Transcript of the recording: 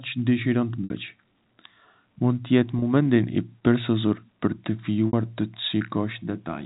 çë dëshiron të bësh? Mund të jetë momenti i përsosur për të filluar të shikosh detajet.